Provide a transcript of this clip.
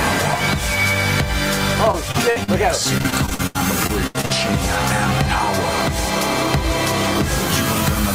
Oh shit, look out.